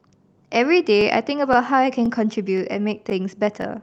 every day I think about how I can contribute and make things better